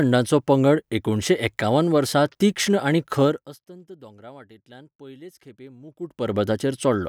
पंगड एकुणशे एकावन वर्सा तीक्ष्ण आनी खर अस्तंत दोंगरांतवटेंतल्यान पयलेच खेपे मुकुट परबताचेर चडलो.